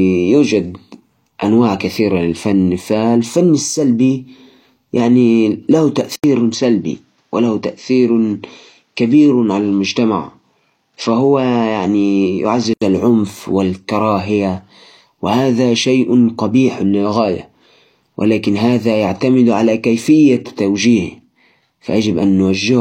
يكون للفن تأثير سلبي على المجتمع في بعض الأوقات مثلاً إذا كان الفن يروج للعنف والسلوكيات السيئة أو يتسبب في نشر أفكار السلبية كمان بعض الأعمال الفنيه ممكن تعزز التمييز والكراهيه بين فئات المجتمع يعني الفن له جانبين والموضوع يعتمد على